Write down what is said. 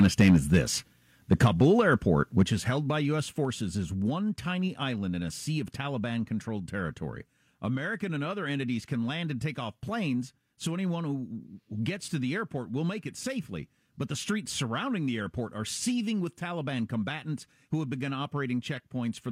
Afghanistan is this the Kabul airport, which is held by U.S. forces, is one tiny island in a sea of Taliban controlled territory. American and other entities can land and take off planes, so anyone who gets to the airport will make it safely. But the streets surrounding the airport are seething with Taliban combatants who have begun operating checkpoints for